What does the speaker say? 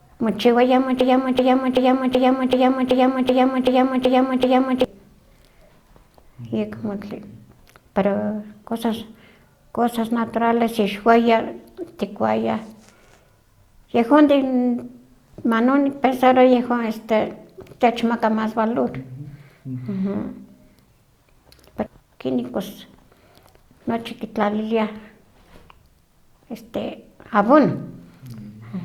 mochiwaya mucha yakmo tle, pero cosas naturales ixwaya, tikuaya yehon de manon, manon nikpensarowa yehon este techmaka mas valor, per químicos nochi kitlaliliah este abono.